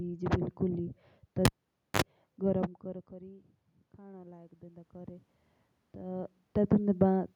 होली तो तेटुक खानो लेक डेंडो भनी.बा तेंदो